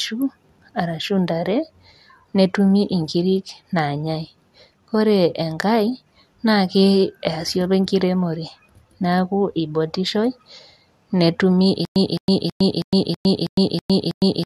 arashu intare, netumi inkirik naanyai. Ore enkai naa keasi opa enkiremore neaku eibotishoi, netumi